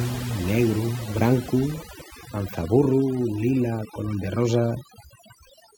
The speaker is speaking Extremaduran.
negru, brancu, pançaburru, lila, colol de rosa,